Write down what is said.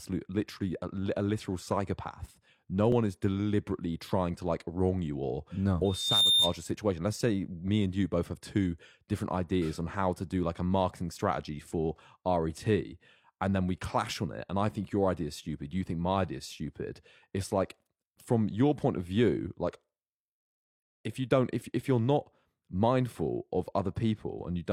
absolute literally a, a literal psychopath, no one is deliberately trying to like wrong you or no. or sabotage a situation. Let's say me and you both have two different ideas on how to do like a marketing strategy for RET and then we clash on it and I think your idea is stupid, you think my idea is stupid. It's like from your point of view, like if you don't if if you're not mindful of other people and you